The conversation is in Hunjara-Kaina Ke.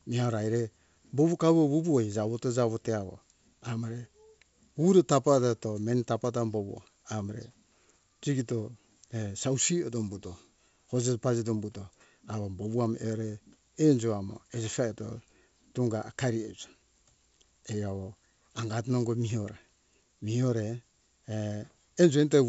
mehara ere poukawo wuvue err jawo te jawo te awo amare poru tapa reto meni tapa em bowoe bowo amore jigito err sausi eto umbuto hose pazeto umbuto awo bowu am ere enjo amo esusa eto tunga hakari euja eawo angat nongo mihora mihore err enjo eto